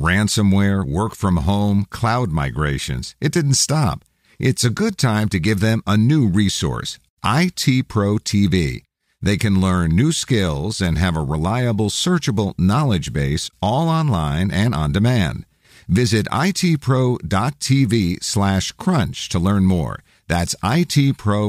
Ransomware, work from home, cloud migrations. It didn't stop. It's a good time to give them a new resource, IT Pro TV. They can learn new skills and have a reliable, searchable knowledge base all online and on demand. Visit itpro.tv slash crunch to learn more that's